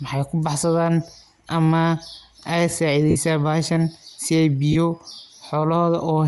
waxee kubaxsadan ama ee saacideysa bahashan si oo biyo xoolohooda ugu